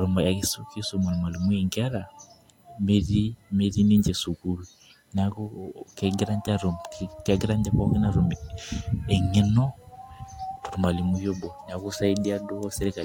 kisum ormalimui inkera metij ninnche sukul neeku kegira ninche atum eng'eno tormalimui oboo neeku isaidia duo serikali